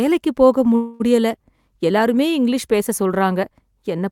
வேலைக்கு போக முடியல, எல்லாருமே இங்கிலீஷ் பேச சொல்ராங்க, என்ன